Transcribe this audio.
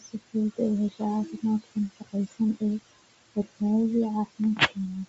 si fudud u hesho calafka nafaqaysan ee badbaadada iyo caafimaadka